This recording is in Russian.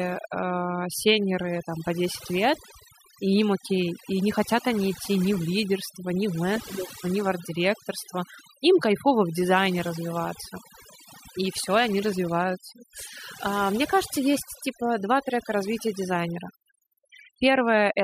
э, сеньоры там по 10 лет, и им окей. И не хотят они идти ни в лидерство, ни в менеджерство, ни в арт-директорство. Им кайфово в дизайне развиваться. И все, они развиваются. А, мне кажется, есть типа два трека развития дизайнера. Первое –